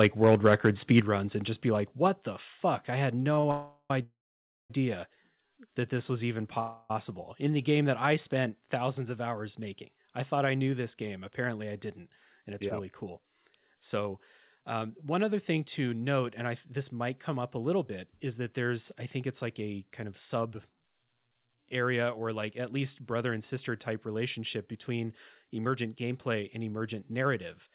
like world record speed runs and just be like, what the fuck? I had no idea that this was even possible in the game that I spent thousands of hours making. I thought I knew this game. Apparently I didn't. And it's yeah. really cool. So, um, one other thing to note, and I, this might come up a little bit, is that there's, I think it's like a kind of sub area or like at least brother and sister type relationship between emergent gameplay and emergent narrative